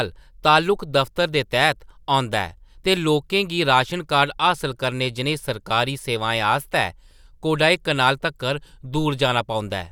तालुक दफतर दे तैह्‌त औंदा ऐ, ते लोकें गी राशन कार्ड हासल करने जनेही सरकारी सेवाएं आस्तै कोडाईकनाल तक्कर दूर जाना पौंदा ऐ।